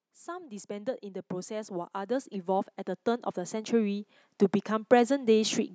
some disbanded in the process while others evolve at the turn of the century to become present day street